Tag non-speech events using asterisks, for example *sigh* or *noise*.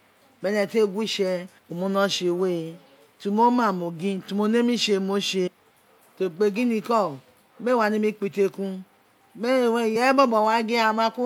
beru te gwo itse owin mo gio bimo nemi tse mo tse ekpe giri niko mee wa nemi kpa iteku mee *hesitation* ir eye bobo wa gin aghan ma kuro